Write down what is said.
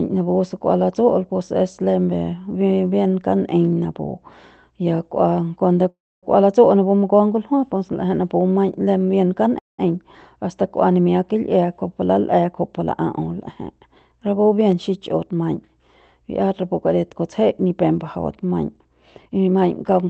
napu se kua latsu'ul pus es lembe bien bien kan'eiñ napu ya k'ua cuando kua latsu'ul napu mukua nguljua pus l'eje napu lem bien kan'eiñ hasta k'ua nimia kil'ie kujupu lal'e kujupu la'a'au l'ejei rapu bien xich'ut maiñ bi'iat rapu karit kutsjeik ni pep mbajaut maiñ y maiñ kauk